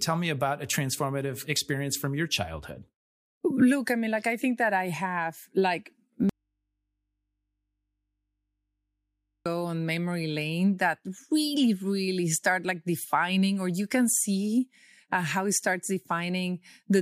tell me about a transformative experience from your childhood. Look, I mean, like, I think that I have, like many go on memory lane that really really start like defining or you can see uh, how it starts defining the